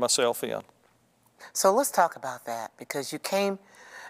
myself in. So let's talk about that because you came,